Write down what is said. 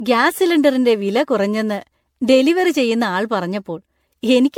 gas സിലിണ്ടറിന്‍റെ വില കുറഞ്ഞെന്നു ഡെലിവറി ചെയുന്ന ആൾ പറഞ്ഞപ്പോൾ എനിക്ക്